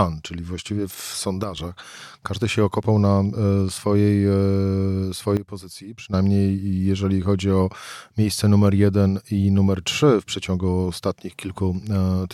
czyli właściwie w sondażach, każdy się okopał na e, swojej, swojej pozycji, przynajmniej jeżeli chodzi o miejsce numer 1 i numer 3 w przeciągu ostatnich kilku